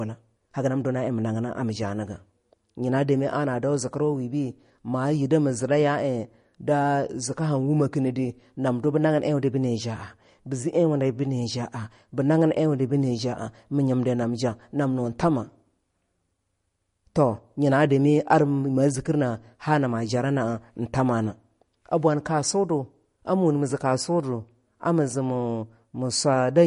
hagi nam due nea eing mii nagina amii janigah nyina dami ana dau zikirwebi maa yii da mii zii daa ya eingda zikka hanwumeki nidi nam dwa bii nagin eing wudo bii mii jaah bii nagin eing wudi bii nii jaah mii nyimdi nam za nam nun thamah to nyina dami ar ma zikir naa ha ena ma jaranaah eing thamanah a bwan kasudu a mii wung mii zii kasurudi a mii zii mii swa da